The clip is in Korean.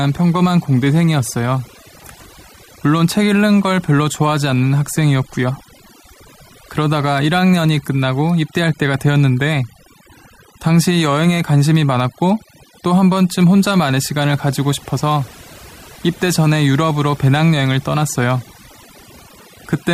평범한 공대생이었어요. 물론 책 읽는 걸 별로 좋아하지 않는 학생이었고요. 그러다가 1학년이 끝나고 입대할 때가 되었는데 당시 여행에 관심이 많았고 또 한 번쯤 혼자만의 시간을 가지고 싶어서 입대 전에 유럽으로 배낭여행을 떠났어요. 그땐